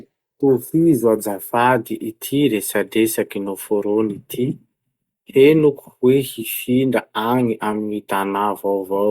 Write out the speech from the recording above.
Tohizo azafady ity resadresaky noforony ty: Henoko hoe hifindra agny amy gny tanà vaovao